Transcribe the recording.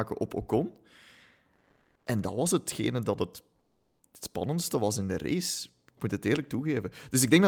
maken op Ocon. En dat was hetgene dat het, het spannendste was in de race moet het eerlijk toegeven. Dus ik denk